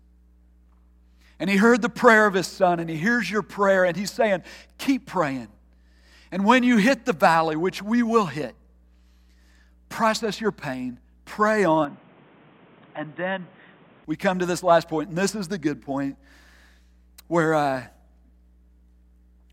And he heard the prayer of his son, and he hears your prayer, and he's saying, Keep praying. And when you hit the valley, which we will hit, process your pain, pray on, and then we come to this last point, and this is the good point where, uh,